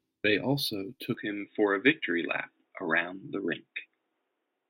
They also took him for a victory lap around the rink.